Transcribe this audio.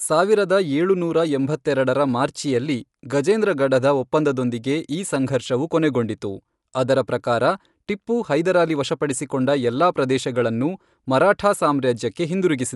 ಸಾವಿರದ ಏಳುನೂರ ಎಂಬತ್ತೆರೆಡರ ಮಾರ್ಚಿಯಲ್ಲಿ ಗಜೇಂದ್ರಗಢದ ಒಪ್ಪಂದದೊಂದಿಗೆ ಈ ಸಂಘರ್ಷವು ಕೊನೆಗೊಂಡಿತು, ಅದರ ಪ್ರಕಾರ ಟಿಪ್ಪು ಹೈದರಾಲಿ ವಶಪಡಿಸಿಕೊಂಡ ಎಲ್ಲಾ ಪ್ರದೇಶಗಳನ್ನು ಮರಾಠಾ ಸಾಮ್ರಾಜ್ಯಕ್ಕೆ ಹಿಂದಿರುಗಿಸಿದನು.